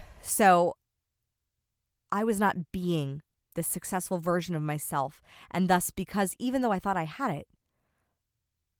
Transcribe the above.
So I was not being the successful version of myself. And thus, because even though I thought I had it,